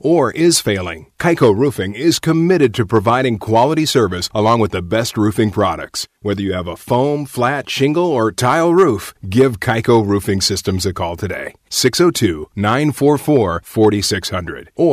or is failing. Kaiko Roofing is committed to providing quality service along with the best roofing products. Whether you have a foam, flat, shingle, or tile roof, give Kaiko Roofing Systems a call today. 602 944 4600